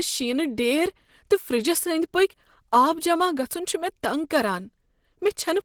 شیٖنہٕ ڈیر تہٕ فریجس أنٛدۍ پٔکۍ آب جمع گژھن چھ مےٚ تنٛگ کران، مےٚ چھنہٕ